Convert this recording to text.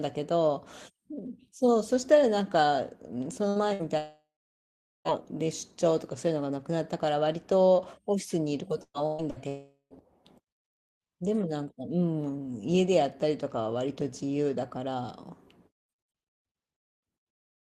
だけど、そう、そしたらなんか、うんその前みたトで出張とかそういうのがなくなったから割とオフィスにいることが多いんだけでもなんか、うん、家でやったりとかは割と自由だから、